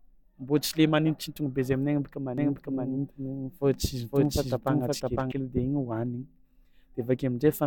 mbô tsy le manintontsintony be izy aminay agny bôka manintogno fao tsy izy dono fa tapahagna tsikelikely de igny hohanigny de avy ake amin-jay